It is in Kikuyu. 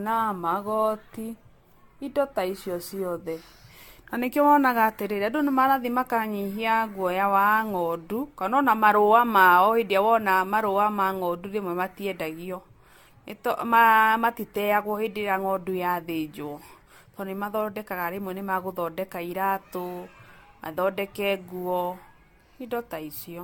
magoti, indo ta icio ciothe, na nĩkĩo wonaga atĩrĩrĩ, andũ nĩ marathiĩ makanyihia guoya wa ng'ondu, kana ona marũũa mao hĩndĩ ĩrĩa wona marũũa ma ng'ondu rĩmwe matiendagio nĩ ma matiteagwo hĩndĩ ĩrĩa ng'ondu yathĩnjwo, tondũ nĩ mathondekaga rĩmwe nĩ magũthondeka iratũ, mathondeke nguo, indo ta icio.